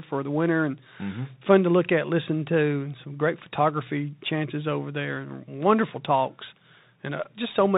for the winter and mm-hmm. fun to look at, listen to, and some great photography chances over there, and wonderful talks, and uh, just so